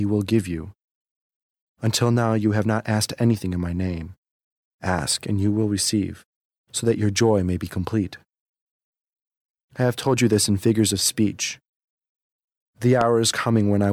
will give you. Until now, you have not asked anything in my name. Ask, and you will receive, so that your joy may be complete. I have told you this in figures of speech. The hour is coming when I